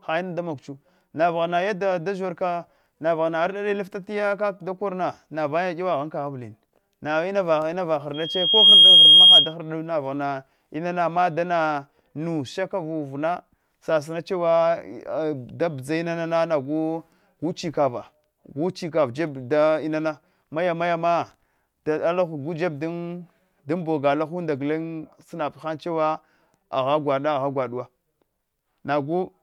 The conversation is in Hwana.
ha inanda damagchu navagha nana yadda da zhorka vaghana ardada lifti kjaka kanana na vay yauwa ghan keghe avcin na ina va hrdache ko hadoma vaghana inana amaa dava nush nush ka va uvna sabinachewa dabodsa ina nagu gu chikava gu chikava jeb dang u jefdan inana maya maya mna boga alahanda snab hanchewa agha agha gwada agha gwadawu nagu